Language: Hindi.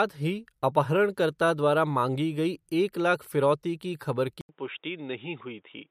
ही, अपहरणकर्ता द्वारा मांगी गई एक लाख फिरौती की खबर की पुष्टि नहीं हुई थी।